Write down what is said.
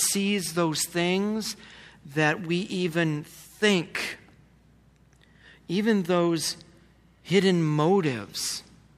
sees those things that we even think even those hidden motives